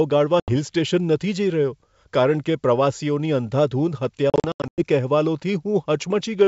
ગાળવા hill station નથી જઈ રહ્યો, કારણ કે પ્રવાસીઓની અંધાધૂંધ હત્યાઓના અનેક અહેવાલોથી હું હચમચી